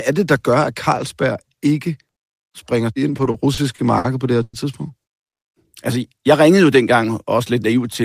er det, der gør, at Carlsberg ikke springer ind på det russiske marked på det her tidspunkt? Altså, jeg ringede jo dengang også lidt naivt til